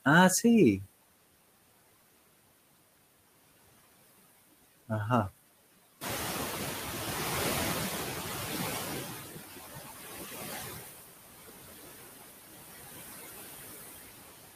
Ah, sí. Ajá.